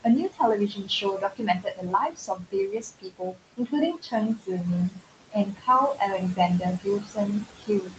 a new television show documented the lives of various people including Chen Zhiming and Carl Alexander Gibson Hill